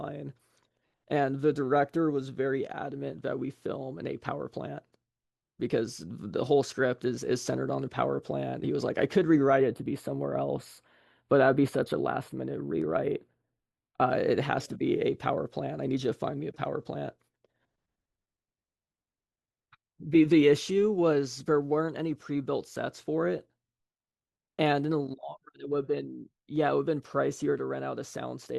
and the director was very adamant that we film in a power plant. because the whole script is is centered on the power plant. He was like, I could rewrite it to be somewhere else, but that'd be such a last minute rewrite. Uh, it has to be a power plant. I need you to find me a power plant. The the issue was there weren't any pre-built sets for it. And in the long run, it would have been, yeah, it would have been pricier to rent out a soundstage